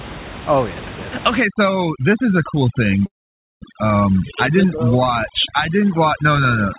Oh yeah, they did. Okay, so this is a cool thing. Um, is I didn't watch. I didn't watch. No, no, no. It's it's